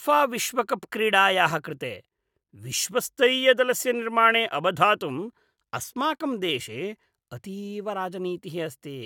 फीफाविश्वकप् क्रीडायाः कृते विश्वस्तरीयदलस्य निर्माणे अवधातुम् अस्माकं देशे अतीव राजनीतिः अस्ति।